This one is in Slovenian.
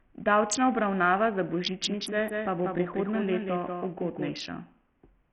Davčna obravnava za božičnice pa bo prihodnje leto še ugodnejša.